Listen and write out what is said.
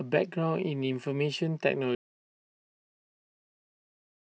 background in information technology courses